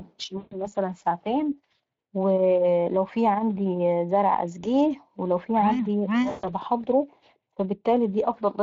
مبتاخخدش مثلا ساعتين. ولو في عندي زرع نزقيه ولو في غدا انحضره فبالتالي دي افضل